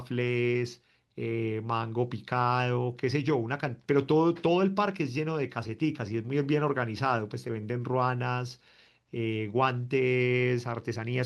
waffles eh, mango picado, qué sé yo, una can- pero todo, todo el parque es lleno de caseticas y es muy bien organizado, pues te venden ruanas, eh, guantes, artesanías,